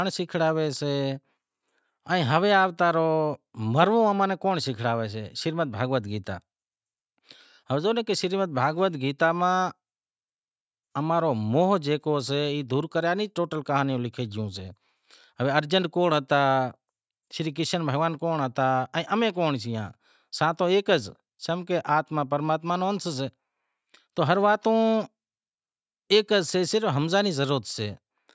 شیکھائیسے، ہوے آوتا رہو مرووں آپاں نیں کونڑ شیکھلاڑسے، بھاگوت گیتا، ہمزو کہ شریمد بھاگوت گیتا ماں امارو موہ جیکو سے ای دور کریا نیں ٹوٹل کہانی لکھے گیو سے۔ ہوے ارجن کونڑ ہتا شری کرشن بھگوان کونڑ ہتا ائیں امیں کونڑ سیئاں؟ سا تو ایک ایز چمکہ آتما پرماتما ایک سے تو ہر وات ایک سے لیکن ہمزنڑ ری ضرورت سے۔